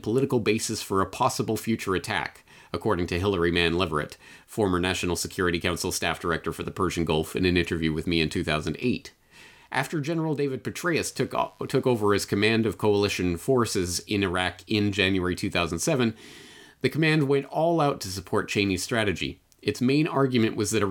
political basis for a possible future attack, according to Hillary Mann Leverett, former National Security Council staff director for the Persian Gulf, in an interview with me in 2008. After General David Petraeus took, o- took over as command of coalition forces in Iraq in January 2007, the command went all out to support Cheney's strategy. Its main argument was that